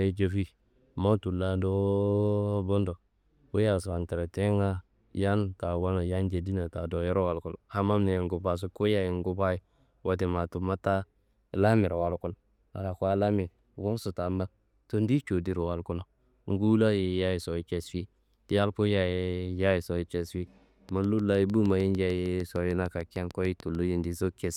jefi, mowu tulla dowo bundo wuyiya satretinga yan ta gonu yan jedina ta dowoyiro walkuno. Hamamniya ye nguwufusa, kuyiya ye nguwufayi, wota ma tumma ta lambero walkuno. A fuwu lambe gursu tam ba tendiyi cowodiro walkuno, nguwulla ye yayi sowu cesfi yal kuyiya ye yayi sowu cesfi, malum layi bu mayi njeyi sowu na kakeyan kuyi tullo yindiso